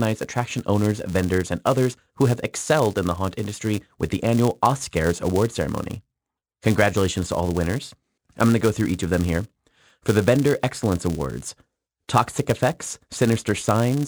attraction owners, vendors, and others who have excelled in the haunt industry with the annual Oscares award ceremony. Congratulations to all the winners. I'm going to go through each of them here. For the Vendor Excellence Awards, Toxic Effects, Sinister Signs,